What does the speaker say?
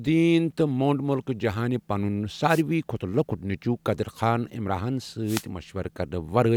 الدین تہٕ مۄنٛڈ ملکہ جہانہِ پنُن ساروٕے کھوتہٕ لۄکٹ نیٚچو قدر خان عمراہن سٕتۍ مشورٕ کرنہٕ ورٲیۍ